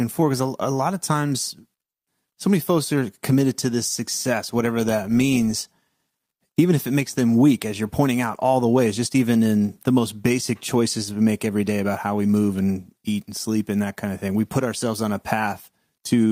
for because a, a lot of times so many folks are committed to this success, whatever that means, even if it makes them weak, as you're pointing out all the ways, just even in the most basic choices we make every day about how we move and eat and sleep and that kind of thing, we put ourselves on a path to